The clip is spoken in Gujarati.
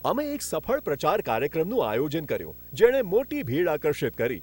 અમે એક સફળ પ્રચાર કાર્યક્રમનું આયોજન કર્યું, જેણે મોટી ભીડ આકર્ષિત કરી.